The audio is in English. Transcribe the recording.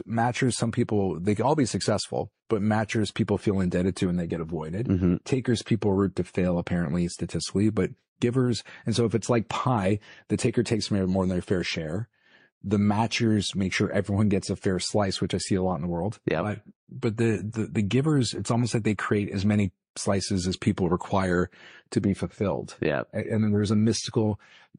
Matchers, some people they can all be successful, but matchers people feel indebted to and they get avoided. Mm-hmm. Takers people root to fail apparently statistically, but givers and so if it's like pie, the taker takes more than their fair share. The matchers make sure everyone gets a fair slice, which I see a lot in the world. Yeah. But, but the, the the givers, it's almost like they create as many slices as people require to be fulfilled. Yeah. And then there's a mystical